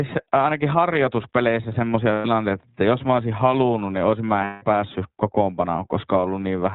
siis ainakin harjoituspeleissä semmoisia tilanteita, että jos mä olisin halunnut, niin olisin mä päässyt kokoonpanoon, koska on ollut niin